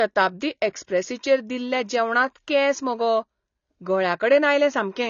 शताब्दी एक्स्प्रेसीचेर दिल्ल्या जेवणांत केंस मगो. गळ्याकडेन आयलें सामकें.